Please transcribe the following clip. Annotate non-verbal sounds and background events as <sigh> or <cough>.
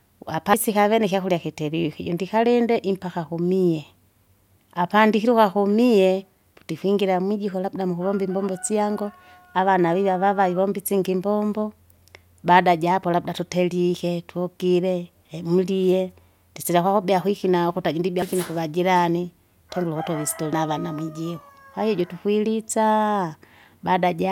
wapagisika avene ikyakurya kiteluki jundikalinde impaka kumie. Apandikile ukwakumie putifingira mwijiko labda mukuvomba syango, <noise> avana vivya avavai ivomba isingi imbombo, baada ja apo labda tutelike, tukire, emulie, ndisira kwakobea kwikina ukuta ndijibia kwikina kuvajirani, <noise> tungi ukutola istori navana mwijiko, <noise> kwahiyo jutukwilitsaa, baada ja